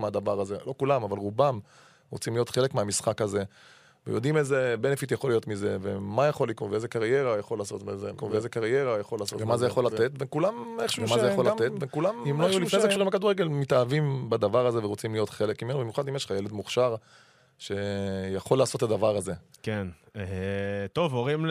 מהדבר הזה, לא כולם, אבל רובם רוצים להיות חלק מהמשחק הזה, ויודעים איזה בנפיט יכול להיות מזה, ומה יכול לקרות, ואיזה קריירה יכול לעשות, וזה, ו... ומה זה יכול לתת, וכולם איכשהו שגם אם לא היו לפני זה קשורים לכדורגל, מתאהבים בדבר הזה ורוצים להיות חלק ממנו, במיוחד אם יש לך ילד מוכשר. שיכול לעשות את הדבר הזה. כן. אה, טוב, הורים